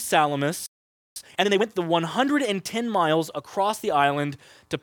Salamis and then they went the 110 miles across the island to